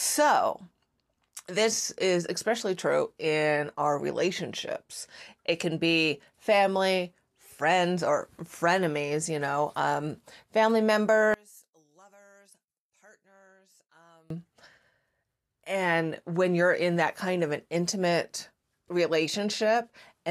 So, this is especially true in our relationships. It can be family, friends or frenemies, you know, um, family members, lovers, partners. Um, and when you're in that kind of an intimate relationship